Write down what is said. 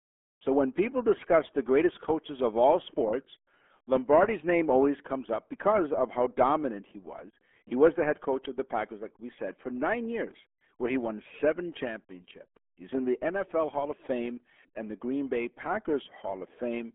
So when people discuss the greatest coaches of all sports, Lombardi's name always comes up because of how dominant he was. He was the head coach of the Packers, like we said, for nine years, where he won seven championships. He's in the NFL Hall of Fame and the Green Bay Packers Hall of Fame.